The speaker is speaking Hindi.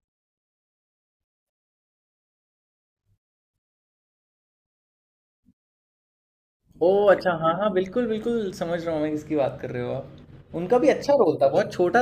ओह! अच्छा, हाँ, हाँ, बिल्कुल, बिल्कुल समझ रहा हूँ मैं किसकी बात कर रहे हो आप। उनका भी अच्छा रोल था, बहुत छोटा